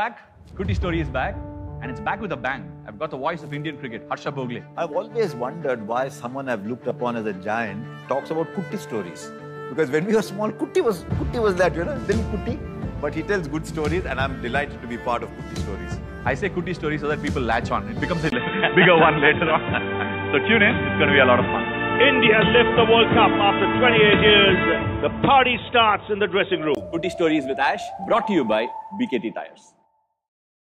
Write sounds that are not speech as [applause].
back? Kutti story is back. And it's back with a bang. I've got the voice of Indian cricket, Harsha Bhogle. I've always wondered why someone I've looked upon as a giant talks about Kutti stories. Because when we were small, Kutti was, Kutti was that, you know, little Kutti. But he tells good stories and I'm delighted to be part of Kutti stories. I say Kutti stories so that people latch on. It becomes a [laughs] bigger one later on. [laughs] so tune in, it's going to be a lot of fun. India lift the World Cup after 28 years. The party starts in the dressing room. Kutti Stories with Ash, brought to you by BKT Tires.